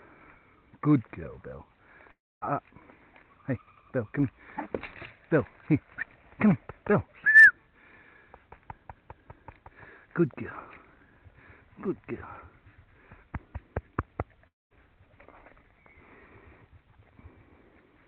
Good girl, Bella. uh, uh. Hey, Bill, come here. Belle, here. Come here, Belle. Good girl. Good girl.